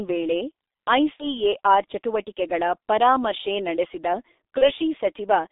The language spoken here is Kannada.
ವೇಳೆ ಐಸಿಎಆರ್ ಚಟುವಟಿಕೆಗಳ ಪರಾಮರ್ಶೆ ನಡೆಸಿದ ಕೃಷಿ ಸಚಿವ